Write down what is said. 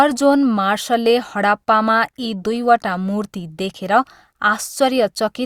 John मार्सलले हडप्पामा यी दुईवटा मूर्ति देखेर आश्चर्यचकित